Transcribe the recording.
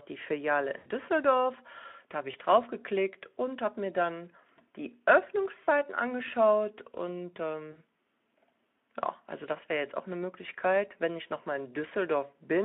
die Filiale in Düsseldorf. Da habe ich drauf geklickt und habe mir dann die Öffnungszeiten angeschaut und ähm, ja, also das wäre jetzt auch eine Möglichkeit, wenn ich nochmal in Düsseldorf bin,